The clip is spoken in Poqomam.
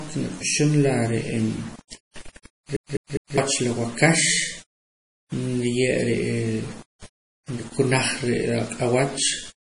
ke nak'uxum la re'e riq'awach la waakax nriye' re'ee nrikunaj re' re' aq'awach